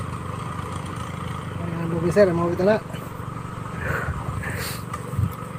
okay sir మా విధాల